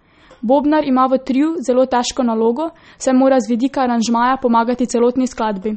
Bobnar ima v triu zelo težko nalogo, saj mora z vidika aranžmaja pomagati celotni skladbi.